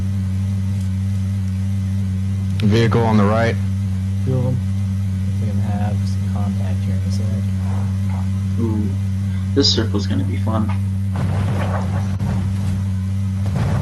Vehicle on the right. Two of them. If we can have some contact here in a sec. Ooh. This circle's gonna be fun.